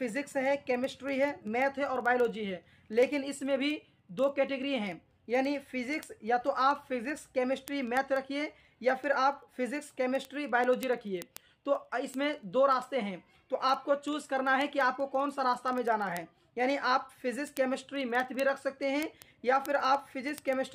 physics है chemistry है math है और बायोलॉजी है लेकिन इसमें भी दो कैटेगरी हैं यानी फिजिक्स या तो आप फिजिक्स केमिस्ट्री मैथ रखिए या फिर आप फिजिक्स केमिस्ट्री बायोलॉजी रखिए तो इसमें दो रास्ते हैं तो आपको चूज करना है कि आपको कौन सा रास्ता में जाना है यानी आप फिजिक्स केमिस्ट्री मैथ भी रख सकते हैं या फिर आप फिजिक्स केमिस्ट्री